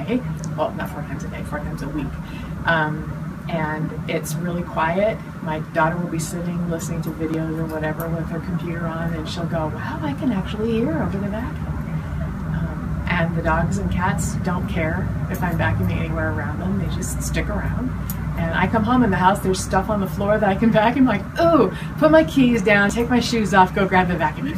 Well, not four times a day, four times a week. Um, and it's really quiet. My daughter will be sitting listening to videos or whatever with her computer on, and she'll go, Wow, I can actually hear over the vacuum. Um, and the dogs and cats don't care if I'm vacuuming anywhere around them, they just stick around. And I come home in the house, there's stuff on the floor that I can vacuum, like, oh, put my keys down, take my shoes off, go grab the vacuum and